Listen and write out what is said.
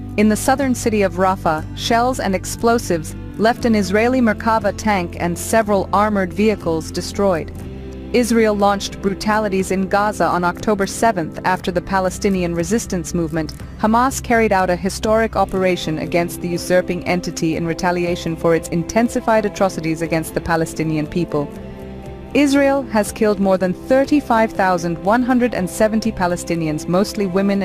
In the southern city of Rafah, shells and explosives left an Israeli Merkava tank and several armored vehicles destroyed. Israel launched brutalities in Gaza on October 7 after the Palestinian resistance movement, Hamas carried out a historic operation against the usurping entity in retaliation for its intensified atrocities against the Palestinian people. Israel has killed more than 35,170 Palestinians, mostly women